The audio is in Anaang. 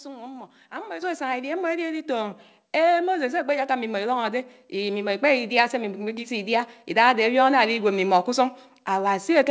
sioño ammo, ammo esuk esaña edi ammo edi edi editúm eh Moses akpe jaka mm'imo iloño de mm'imo ikpa idia se mm'imo ikisi dia idagha ade abión ade k'igwod mm'imo k'usung Awasi